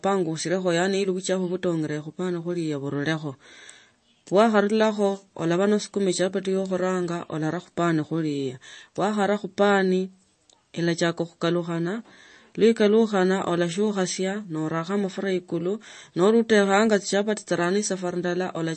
olapangusulia upani ili buchafu butengolekho burelekho bwakharulakho olaba nasukume chipati chia khuranga olaraa khupani khulia ilya wakharaa khupani ilachakaa khukalukhana, le ikalukhana ola shukhasia norakho mafura ikulu nora utekhanga echichapati chirano safari ndala